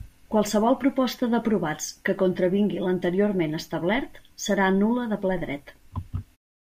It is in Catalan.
Qualsevol proposta d'aprovats que contravingui l'anteriorment establert serà nul·la de ple dret.